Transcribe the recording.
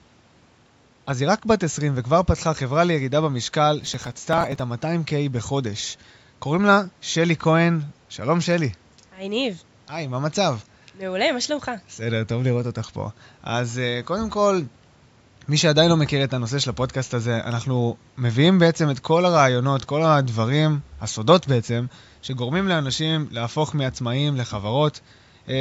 אז היא רק בת 20 וכבר פתחה חברה לירידה במשקל שחצתה את ה-200K בחודש. קוראים לה שלי כהן. שלום, שלי. היי, ניב. היי, מה המצב? מעולה, מה שלומך? בסדר, טוב לראות אותך פה. אז uh, קודם כל, מי שעדיין לא מכיר את הנושא של הפודקאסט הזה, אנחנו מביאים בעצם את כל הרעיונות, כל הדברים, הסודות בעצם, שגורמים לאנשים להפוך מעצמאים לחברות. Uh,